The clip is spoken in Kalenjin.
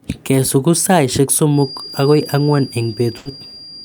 ke sugus saishek somok akoi ang'wan eng' petut